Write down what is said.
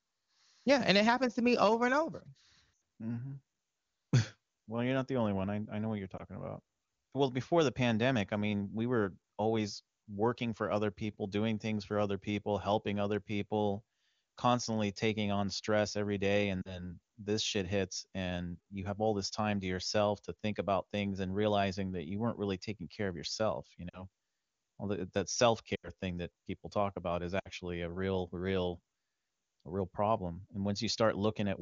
Yeah, and it happens to me over and over. Mm-hmm. well, you're not the only one. I, I know what you're talking about. Well, before the pandemic, I mean, we were always working for other people, doing things for other people, helping other people constantly taking on stress every day and then this shit hits and you have all this time to yourself to think about things and realizing that you weren't really taking care of yourself you know all that, that self-care thing that people talk about is actually a real real a real problem and once you start looking at